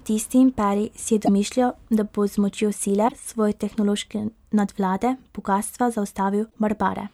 tisti imperij si je domišljal, da bo z močjo sile, svoje tehnološke nadvlade, bogastva, zaustavil barbare.